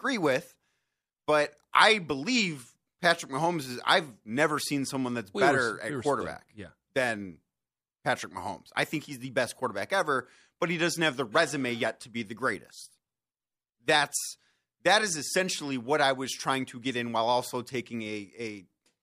agree with, but I believe Patrick Mahomes is I've never seen someone that's we better were, at we quarterback still, yeah. than Patrick Mahomes. I think he's the best quarterback ever, but he doesn't have the resume yet to be the greatest. That's that is essentially what I was trying to get in while also taking a, a